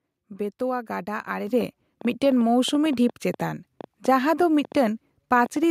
ᱵᱮᱛᱳᱣᱟ ᱜᱟᱰᱟ ᱟᱲᱮ ᱨᱮ ᱢᱤᱫᱴᱟᱝ ᱢᱳᱣᱥᱩᱢᱤ ᱰᱷᱤᱯ ᱪᱮᱛᱟᱱ, ᱡᱟᱸᱦᱟ ᱫᱚ ᱢᱤᱫᱴᱟᱝ ᱯᱟᱹᱪᱨᱤ